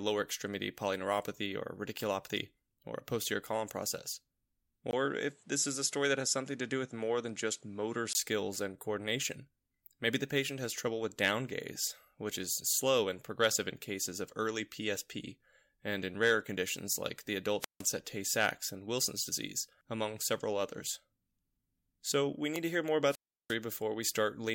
lower extremity polyneuropathy or radiculopathy or a posterior column process or if this is a story that has something to do with more than just motor skills and coordination. Maybe the patient has trouble with down gaze, which is slow and progressive in cases of early PSP, and in rarer conditions like the adult onset Tay Sachs and Wilson's disease, among several others. So, we need to hear more about before we start